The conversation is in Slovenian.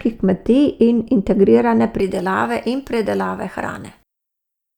kmetij in integrirane pridelave in predelave hrane.